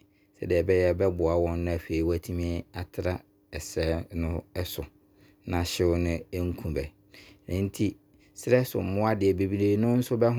sɛdeɛ ɛbɛyaa ɛbɛboa bɛ na wɔatumi atena serɛ no so. Na hyew no anku bɛ. Enti serɛ so mmoa deɛ, bebree no nso